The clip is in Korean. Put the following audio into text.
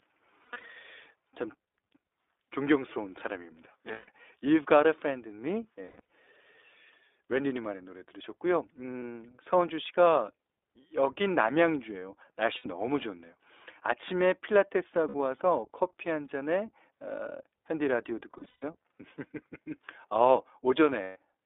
참 존경스러운 사람입니다. 예. You've got a friend in me. 예. 랜디 뉴만의 노래 들으셨고요. 음, 서원주 씨가 여긴 남양주예요. 날씨 너무 좋네요. 아침에 필라테스 하고 와서 커피 한 잔에 어, 현디 라디오 듣고 있어요. 어, 오전에